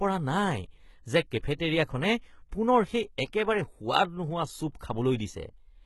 পৰা নাই যে কেফেটেৰিয়াখনে পুনৰ সেই একেবাৰে সোৱাদ নোহোৱা চুপ খাবলৈ দিছে।